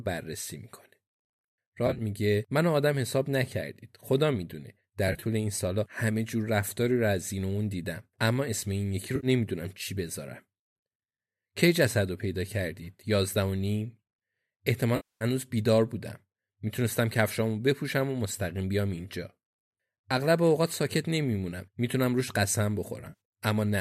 بررسی میکنه. ران میگه منو آدم حساب نکردید. خدا میدونه. در طول این سالا همه جور رفتاری رو از این و اون دیدم اما اسم این یکی رو نمیدونم چی بذارم. کی جسد رو پیدا کردید؟ یازده و نیم؟ احتمالا هنوز بیدار بودم. میتونستم کفشامو بپوشم و مستقیم بیام اینجا. اغلب اوقات ساکت نمیمونم میتونم روش قسم بخورم اما نه